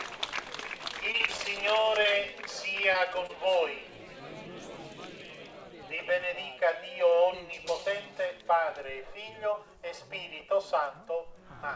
Il Signore sia con voi. Vi benedica Dio Onnipotente, Padre, Figlio e Spirito Santo.